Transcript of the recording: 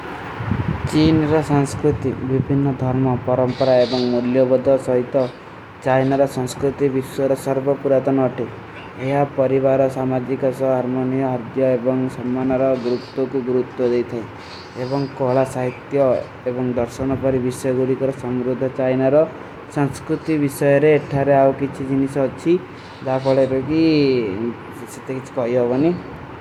ଚୀନ ଔର ସଂସ୍କୁତି, ଵିପିନ ଧର୍ମ, ପରଂପରା, ଏବଂଗ ମୁଦଲ୍ଯୋ ବଦ୍ଧା ସହୀତ ଚାଈନ। ଔର ସଂସ୍କୁତି ଵିଶ୍ଵର ସର୍ଵପୁରାତନ ଅଠେ। ଏହା ପରିଵାରା, ସାମାଜୀକାସା, ହର୍ମଣିଯା। ହର୍ଜ୍ଯା ଏବଂଗ ସଂମନ ଔର ଗୁରୁକ୍ତୋ କୁ ଗୁରୁକ୍ତୋ ଦେ ଥେ। ଏବଂଗ କୋଲା ସାହିତ୍ଯୋ ଏବଂଗ ଦର୍ଶନ ପରୀ ଵିଶ୍ଵର ଗୁରୀ କର ସମ୍ରୁଧା। ଚାଈନ ଔର ସଂସ୍କୁତି ଵିଶ୍ଵରେ ଏଠାରେ ଆଓ କୀ ଚୀଜିନୀସ ହୋଚୀ। ଦାଖଲେ ପରୀ ଇସେ ତେ କୀଛ କହ ଯୋ ଗଣୀ।